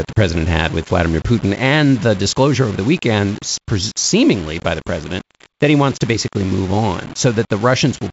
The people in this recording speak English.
that the president had with Vladimir Putin and the disclosure over the weekend, pres- seemingly by the president that he wants to basically move on so that the Russians will